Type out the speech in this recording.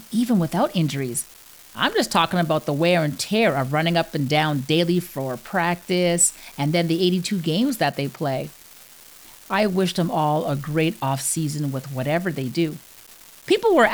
even without injuries. I'm just talking about the wear and tear of running up and down daily for practice and then the 82 games that they play. I wish them all a great off season with whatever they do. People were